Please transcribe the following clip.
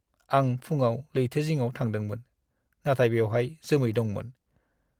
आं फुङाव लैथो जिङाव थांदोंमोन, नाथाय बेवहाय जोमै दंमोन,